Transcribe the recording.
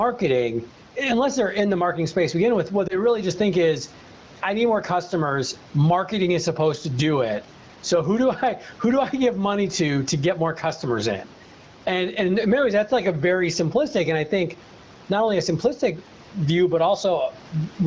marketing, unless they're in the marketing space begin with, what really just think is, I need more customers. Marketing is supposed to do it. So who do I who do I give money to to get more customers in? And and in many ways, that's like a very simplistic, and I think not only a simplistic view, but also